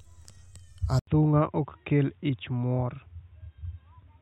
Athung'a ok kel ich muor.